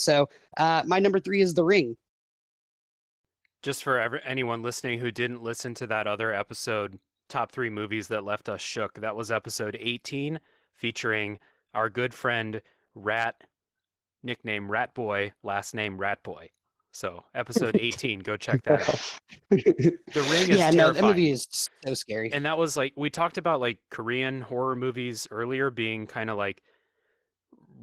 So uh, my number three is The Ring. Just for ever, anyone listening who didn't listen to that other episode, top three movies that left us shook. That was episode 18, featuring our good friend Rat, nickname Rat Boy, last name Rat Boy. So episode 18, go check that out. the Ring is yeah, terrifying. no, that movie is so scary. And that was like we talked about like Korean horror movies earlier being kind of like